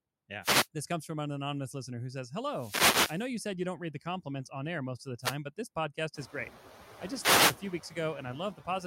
Yeah. This comes from an anonymous listener who says, Hello, I know you said you don't read the compliments on air most of the time, but this podcast is great. I just found it a few weeks ago, and I love the positive,